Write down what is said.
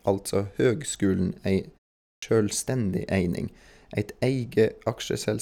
altså høgskulen ei sjølvstendig eining, eit eige aksjeselskap